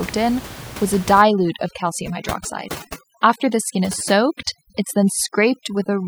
in, was a dilute of calcium hydroxide. After the skin is soaked, it's then scraped with a